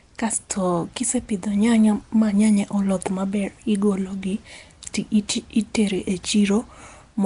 kasto kisepidho nyanya ma nyanya oloth maber igolo gi ti titere chiro